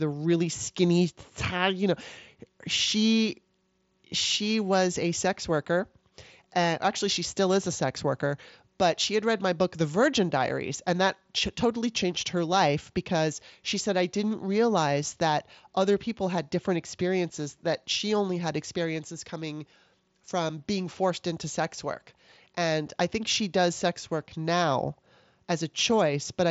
the really skinny, tag. you know, she she was a sex worker. Uh, actually, she still is a sex worker, but she had read my book, The Virgin Diaries, and that ch- totally changed her life because she said, I didn't realize that other people had different experiences, that she only had experiences coming from being forced into sex work. And I think she does sex work now as a choice, but I